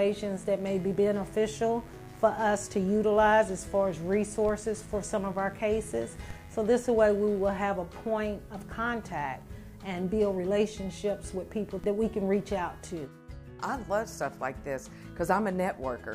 that may be beneficial for us to utilize as far as resources for some of our cases. So this way we will have a point of contact and build relationships with people that we can reach out to. I love stuff like this because I'm a networker.